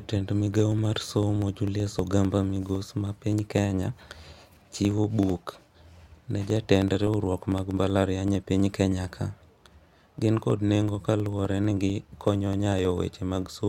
Jatend migao mar somo Julius Ogamba migos ma piny Kenya chiwo buk ne jatend riwruok mag mbalariany e piny Kenya ka. Gin kod nengo kaluwore ni gikonyo nyayo weche mag